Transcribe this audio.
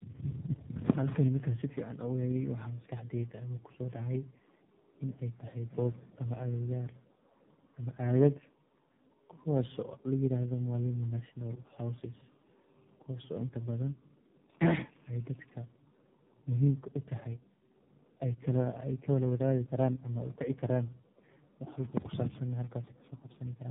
xalkani markaa si fiican u eegay waxaa maskaxdeyda ama ku soo dhacay in ay tahay goob ama agagaar ama agaag kuwaas oo layirado mwalimu national houses ,kuwaas oo inta badan dadka muhimka utahay ayka wala wadhagi karaan ama ukici karan wax walbo kusabsan halkaas kasoqabsani karan.